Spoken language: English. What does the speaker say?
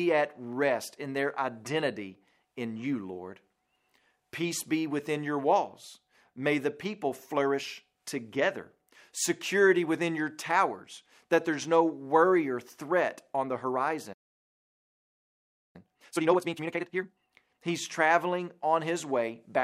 at rest in their identity in you, Lord. Peace be within your walls. May the people flourish together security within your towers, that there's no worry or threat on the horizon. So, do you know what's being communicated here? He's traveling on his way back